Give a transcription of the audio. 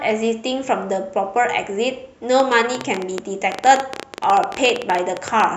exiting from the proper exit no money can be deducted or paid by the car